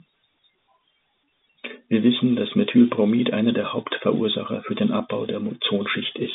Wir wissen, dass Methylbromid einer der Hauptverursacher für den Abbau der Ozonschicht